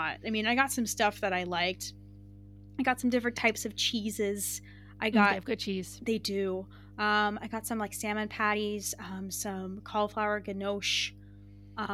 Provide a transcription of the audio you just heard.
I mean, I got some stuff that I liked. I got some different types of cheeses. I mm, got they have good cheese. They do. Um, I got some like salmon patties, um, some cauliflower ganache,